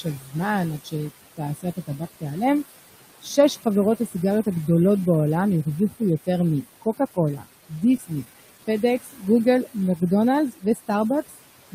של זמן עד שתעשיית הטבק תיעלם, שש חברות הסיגריות הגדולות בעולם הרוויחו יותר מקוקה קולה, דיסני, פדקס, גוגל, מקדונלדס וסטארבקס